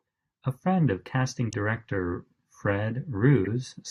A friend of casting director Fred Roos